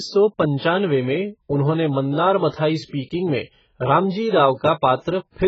सौ पंचानवे में, उन्होंने मन्नार मथाई स्पीकिंग में रामजी राव का पात्र फिर